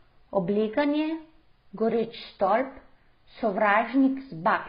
Obleganje, goreč stolp, sovražnik z baklo.